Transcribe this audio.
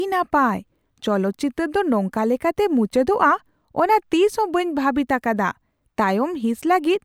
ᱱᱟᱯᱟᱭ! ᱪᱚᱞᱚᱛ ᱪᱤᱛᱟᱹᱨ ᱫᱚ ᱱᱚᱝᱠᱟ ᱞᱮᱠᱟᱛᱮ ᱢᱩᱪᱟᱹᱫᱚᱜᱼᱟ ᱚᱱᱟ ᱛᱤᱥᱦᱚᱸ ᱵᱟᱹᱧ ᱵᱷᱟᱹᱵᱤᱛ ᱟᱠᱟᱫᱟ ᱾ ᱛᱟᱭᱚᱢ ᱦᱤᱸᱥ ᱞᱟᱹᱜᱤᱫ